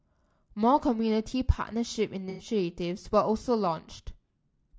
more community partnership initiatives were also launched